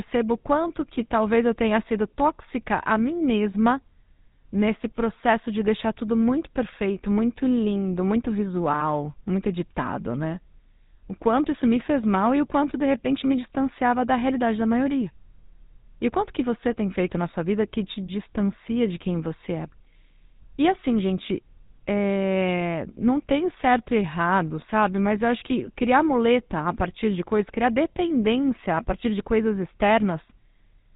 percebo quanto que talvez eu tenha sido tóxica a mim mesma nesse processo de deixar tudo muito perfeito, muito lindo, muito visual, muito editado, né? O quanto isso me fez mal e o quanto de repente me distanciava da realidade da maioria. E o quanto que você tem feito na sua vida que te distancia de quem você é. E assim, gente, é... não tem certo e errado, sabe? Mas eu acho que criar muleta a partir de coisas, criar dependência a partir de coisas externas,